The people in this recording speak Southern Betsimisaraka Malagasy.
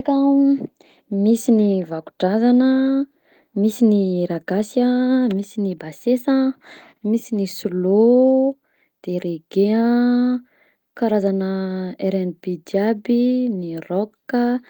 an: misy ny vako-drazana, misy ny hira gasy an, misy ny basesa, misy ny slow, de reggea an, karazana rnb jiaby, ny rock